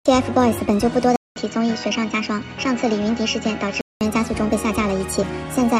TFBOYS 本就不多的合体综艺雪上加霜，上次李云迪事件导致《全员加速中》被下架了一期，现在